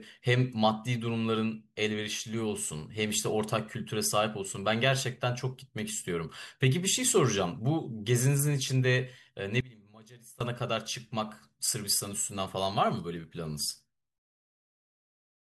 hem maddi durumların elverişliliği olsun, hem işte ortak kültüre sahip olsun. Ben gerçekten çok gitmek istiyorum. Peki bir şey soracağım. Bu gezinizin içinde e, ne bileyim Macaristan'a kadar çıkmak, Sırbistan üstünden falan var mı böyle bir planınız?